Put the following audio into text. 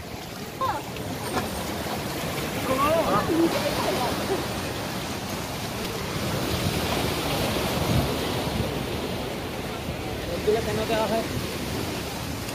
হ্যাঁ,